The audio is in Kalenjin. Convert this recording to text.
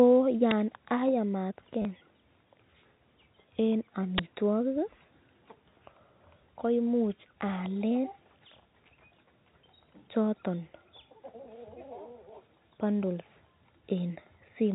ko yan syamatken eng amitwokik koimuch Aalen choton bundles eng